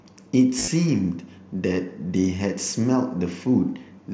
it seemed that they had smelt the food